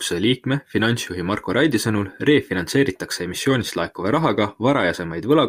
liikme-finantsjuhi Marko Raidi sõnul refinantseeritakse emissioonist laekuva rahaga varajasemaid